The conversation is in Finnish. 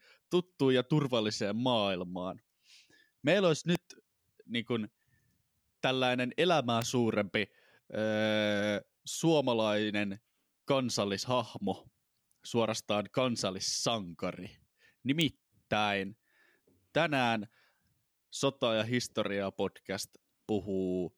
tuttuun ja turvalliseen maailmaan. Meillä olisi nyt niin kuin, tällainen elämää suurempi öö, suomalainen kansallishahmo, suorastaan kansallissankari. Nimittäin tänään Sota ja historiaa podcast puhuu